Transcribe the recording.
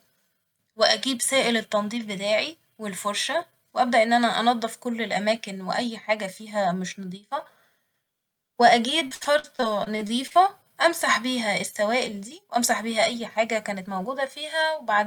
، وأجيب سائل التنضيف بتاعي والفرشة وأبدأ إن أنا أنضف كل الأماكن و أي حاجة فيها مش نضيفة وأجيب فرطة نضيفة أمسح بيها السوائل دي وأمسح بيها أي حاجة كانت موجودة فيها